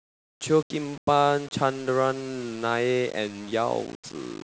Cheo Kim Ban Chandran Nair and Yao Zi